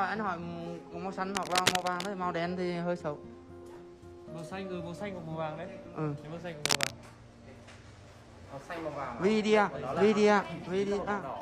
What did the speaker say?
anh hỏi màu xanh hoặc là màu vàng thôi, màu đen thì hơi xấu. Màu xanh ừ, màu xanh hoặc màu vàng đấy. Ừ. Màu xanh hoặc màu vàng. Màu xanh màu vàng. À? Vidia, Vidia, Vidia. Đỏ